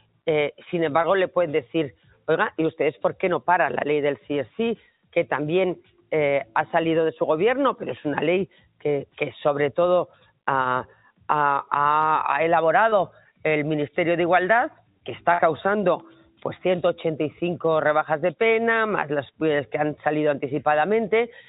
Eh, sin embargo, le pueden decir, oiga, ¿y ustedes por qué no para la ley del sí es sí, que también eh, ha salido de su gobierno, pero es una ley que, sobre todo ha elaborado el Ministerio de Igualdad, que está causando pues 185 rebajas de pena, más las que han salido anticipadamente,